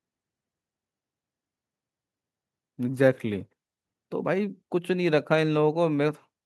exactly तो भाई कुछ नहीं रखा इन लोगों को मेरे